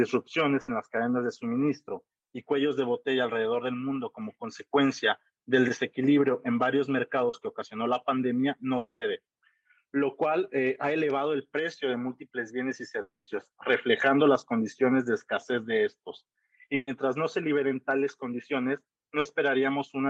disrupciones en las cadenas de suministro y cuellos de botella alrededor del mundo como consecuencia del desequilibrio en varios mercados que ocasionó la pandemia no cede, lo cual eh, ha elevado el precio de múltiples bienes y servicios, reflejando las condiciones de escasez de estos. Y mientras no se liberen tales condiciones, no esperaríamos una